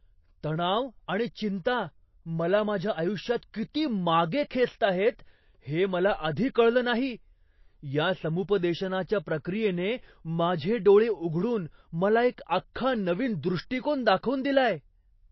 तणाव आणि चिंता मला माझ्या आयुष्यात किती मागे खेचताहेत हे मला आधी कळलं नाही. या समुपदेशनाच्या प्रक्रियेने माझे डोळे उघडून मला एक अख्खा नवीन दृष्टीकोन दाखवून दिलाय!